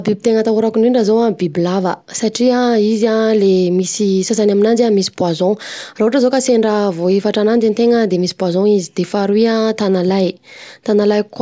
Biby tegna atahorako indrindra zao an bibilava satria an, izy an, le misy sasany aminazy an misy poison raha ohatra zao ka sendra voahifatra ananjy ategna misy poison izy, de faharoa an tanalahy, tanalahy